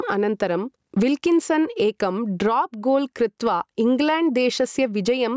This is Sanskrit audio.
अनन्तरं विल्किन्सन् एकं ड्रॉप् गोल् कृत्वा इङ्ग्लैण्ड् देशस्य विजयं